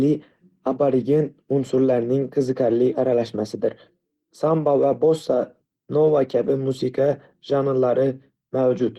aborigen unsurlarning qiziqarli aralashmasidir. Samba va bossa nova kabi musiqa janrlari mavjud.